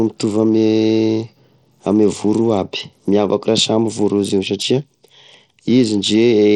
mitovy ame voro io aby, miavaka reha samy vory izy io satria, izy ndre